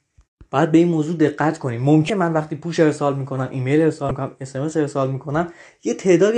باید به این موضوع دقت کنیم ممکنه که من وقتی پوش ارسال میکنم ایمیل ارسال میکنم اسمس ارسال میکنم یه تعدادی